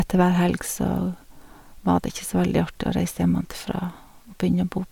Etter hver helg så var det ikke så veldig artig å reise jæmmantifra og begynne å bo